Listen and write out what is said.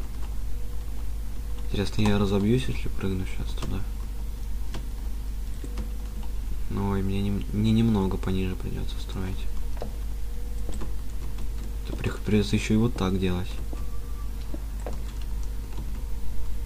Интересно, я разобьюсь, если прыгну сейчас туда? Мне немного пониже придется строить. Это придется еще и вот так делать.